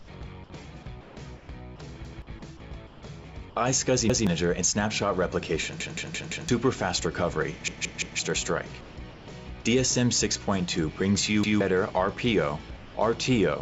iSCSI Manager and Snapshot Replication allow for super fast recovery should disaster strike. DSM 6.2 brings you better RPO, RTO,